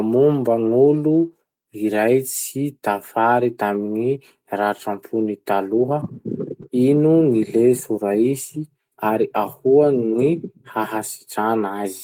mombamomba gn'olo iray tsy tafary tamy gny ratram-pony taloha. Ino gny leso raisy ary ahoa gny hahasitragna azy?